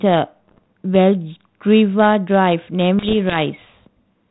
Belgravia Drive Namly Rise